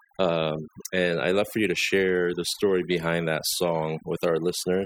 Um, and I'd love for you to share the story behind that song with our listeners.